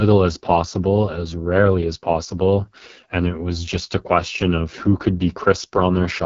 little as possible, as rarely as possible. And it was just a question of who could be crisper on their